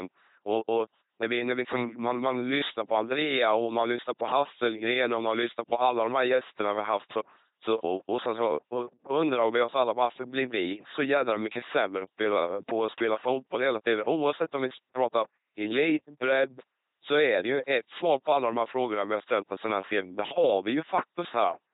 Och, och när vi, när vi liksom, man, man lyssnar på Andrea och man lyssnar på Hasselgren och man lyssnar på alla de här gästerna vi haft. Så, så, och, och sen så undrar vi oss alla varför blir vi så jädra mycket sämre på att spela fotboll hela tiden? Oavsett om vi pratar elit, bredd, så är det ju ett svar på alla de här frågorna vi har ställt en sån här scen. Det har vi ju faktiskt här.